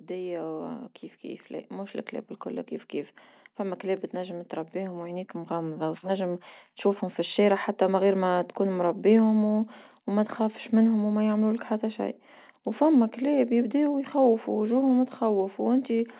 ودية كيف كيف لا مش لكلاب كلها كيف كيف، ثما كلاب تنجم تربيهم وعنيك مغمضة وتنجم تشوفهم في شارع حتى ما غير ما تكون مربيهوم و- وما تخافش منهم وميعملولك حتى شيء، وثما كلاب يبدؤ يخوفو وجوهم تخوف وانت